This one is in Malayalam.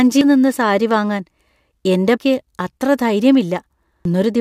കാഞ്ചീപുരത്ത് നിന്ന് സാരി വാങ്ങാൻ എൻ്റെ ഭാര്യക്ക് അത്ര ധൈര്യം ഇല്ല. അന്നൊരു